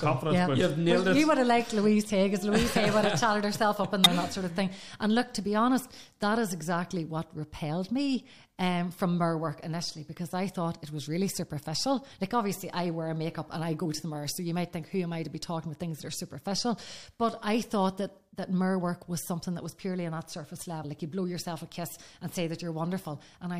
Confidence. Yeah. You've nailed well, it. would have liked Louise Hay because Louise Hay would have chatted herself up in the and that sort of thing. And look, to be honest, that is exactly what repelled me um, from mirror work initially because I thought it was really superficial. Like, obviously, I wear makeup and I go to the mirror, so you might think, who am I to be talking with things that are superficial? But I thought that that mirror work was something that was purely on that surface level. Like, you blow yourself a kiss and say that you're wonderful. And I